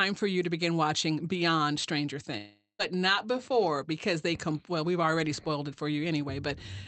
for you to begin watching Beyond Stranger Things, but not before because they come. Well, we've already spoiled it for you anyway, but